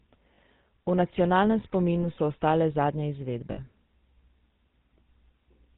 V nacionalnem spominu so ostale zadnje izvedbe.